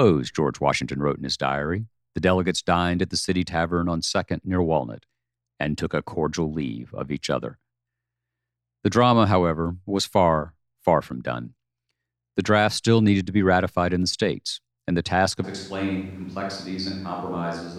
closed, George Washington wrote in his diary, the delegates dined at the City Tavern on 2nd near Walnut and took a cordial leave of each other. The drama, however, was far, far from done. The draft still needed to be ratified in the states, and the task of explaining the complexities and compromises